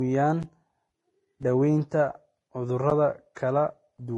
caawiyaan daaweynta cudurrada kala